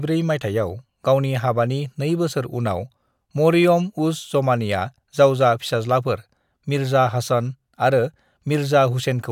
माइथायाव, गावनि हाबानि नै बोसोर उनाव, मरियम-उज़-ज़मानीआ जावजा फिसाज्लाफोर, मिर्जा हसन आरो मिर्जा हुसैनखौ